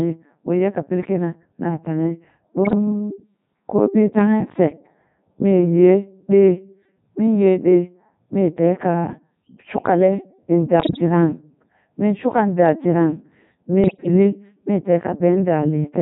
waiya ka pili kina na tanghe ɓooon kobi tanghe feek mi ye ɗe min ye ɗe mi teka shukale inda jirang min shuka da jirang mi pili mi teka been da lite